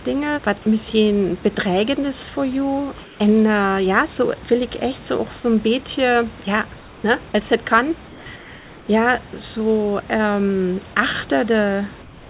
Dinge, was ein bisschen bedreigend is voor jou? uh, äh, ja, so will ich echt auch so ein bisschen, ja, ne, als es kann, ja, so ähm, achter de